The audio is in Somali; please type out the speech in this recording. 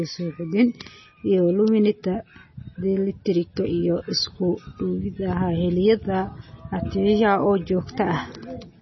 suuxdin, iyo luminta dheelitirka iyo isku-duwidda xilliyada (ataxia oo joogto ah).